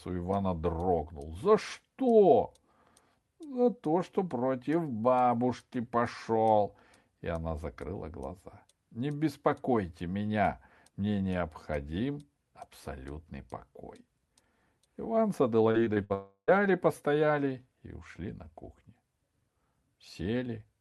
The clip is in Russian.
у Ивана дрогнул. За что? За то, что против бабушки пошел. И она закрыла глаза. Не беспокойте меня. Мне необходим абсолютный покой. Иван с Аделаидой постояли-постояли и ушли на кухне. Сели,